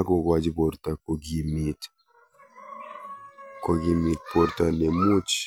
ak kokochi porto kokimit, kokimit porto neimuch